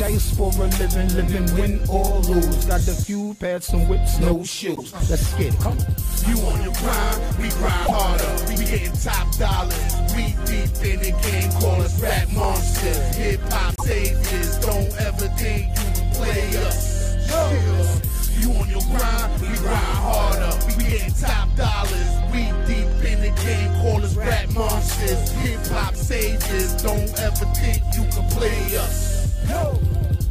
dice for a living, living win or lose. Got the few pads, some whips, no shoes. Let's get it. Come. You on your grind. Don't ever think you can play us. No.